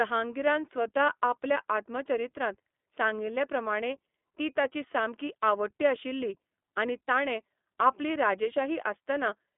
जहांगीरान स्वता आपल्या आत्मचरित्रांत सांगिल्लेप्रमाणें ती ताची सामकी आवडटी आशिल्ली आनी ताणें आपली राजेशाही आसतना